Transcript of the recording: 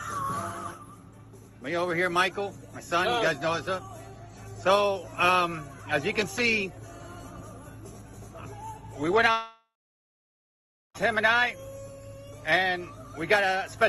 Michael, my son. Oh. You guys know what's up. So, um, as you can see, we went out him and I, and we got a special